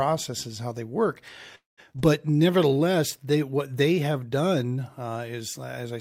processes how they work but nevertheless they what they have done uh, is as i